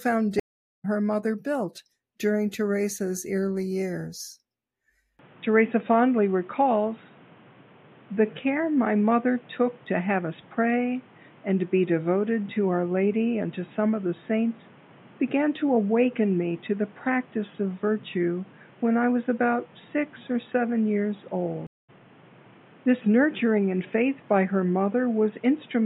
foundation her mother built during Teresa's early years. Teresa fondly recalls the care my mother took to have us pray and to be devoted to Our Lady and to some of the saints began to awaken me to the practice of virtue when I was about six or seven years old. This nurturing in faith by her mother was instrumental